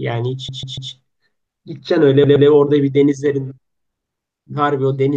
Yani hiç gideceksin öyle orada bir denizlerin harbi o